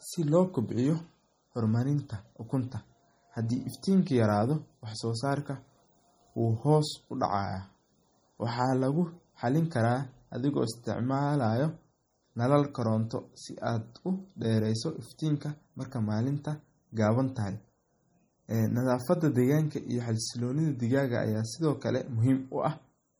si lo kobciyo malinta ukunta hadii iftinka yaradho wax sosarka hos ayu udacaya waxaa lagu xalin karaa athigo isticmalaya nalal koronto si aad u dereyso iftinka marka malinta gawantahay, nadhafaada deganka xasilonidha digaga aya sithokale muhiim u ah